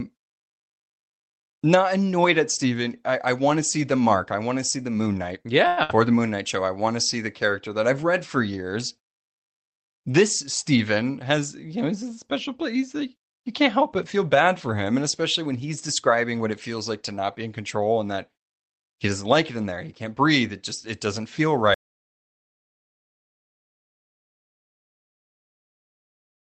not annoyed at Steven. I, I want to see the mark. I want to see the Moon Knight. Yeah. For the Moon Knight show. I want to see the character that I've read for years. This Steven has, you know, he's a special place. He's like, you can't help but feel bad for him. And especially when he's describing what it feels like to not be in control and that he doesn't like it in there. He can't breathe. It just, it doesn't feel right.